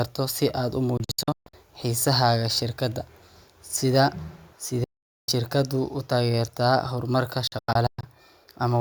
karto si aad u muujiso xiisahaaga shirkadda, sida Sidee shirkaddu u taageertaa horumarka shaqaalaha ama